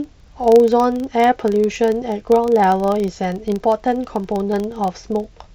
ozone air pollution at ground level is an important component of smoke